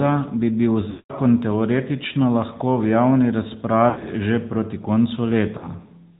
bi bil zakon teoretično lahko v javni razpravi že proti koncu leta.